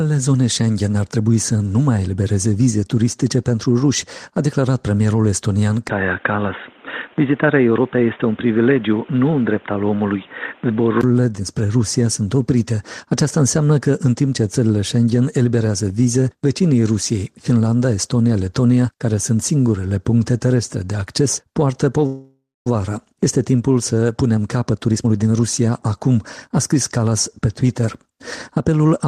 zone Schengen ar trebui să nu mai elibereze vize turistice pentru ruși, a declarat premierul estonian Kaja Kallas. Vizitarea Europei este un privilegiu, nu un drept al omului. Zborurile dinspre Rusia sunt oprite. Aceasta înseamnă că, în timp ce țările Schengen eliberează vize, vecinii Rusiei, Finlanda, Estonia, Letonia, care sunt singurele puncte terestre de acces, poartă povara. Este timpul să punem capăt turismului din Rusia acum, a scris Kallas pe Twitter. Apelul a